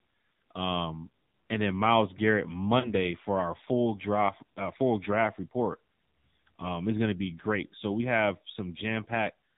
um, and then Myles Garrett Monday for our full draft uh, full draft report. Um, is gonna be great. So we have some jam packed